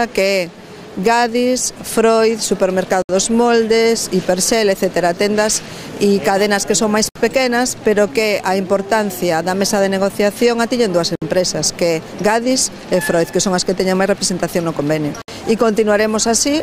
que é Gadis, Freud, supermercados moldes, Hipercel, etc. Tendas e cadenas que son máis pequenas, pero que a importancia da mesa de negociación a dúas empresas, que Gadis e Freud, que son as que teñen máis representación no convenio. E continuaremos así